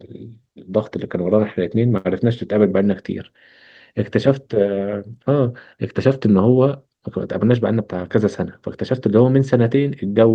الضغط اللي كان ورانا احنا الاتنين ما عرفناش نتقابل بقالنا كتير اكتشفت اه آه، اكتشفت ان هو ما اتقابلناش بقالنا بتاع كذا سنه فاكتشفت اللي هو من سنتين اتجوز